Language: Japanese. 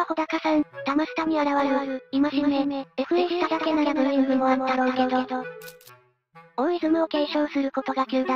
穂高さん、玉下に現る。今しめ、FA しただけならブーイングもあったろうけど。大イズムを継承することが球団